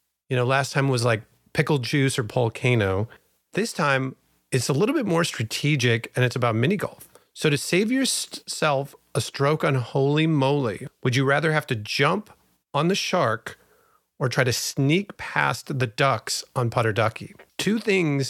you know last time was like pickled juice or volcano. This time it's a little bit more strategic, and it's about mini golf. So, to save yourself a stroke on Holey Moley, would you rather have to jump on the shark or try to sneak past the ducks on Putter Ducky? Two things